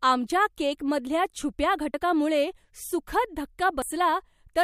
आमच्या केकमधल्या छुप्या घटकामुळे सुखद धक्का बसला तर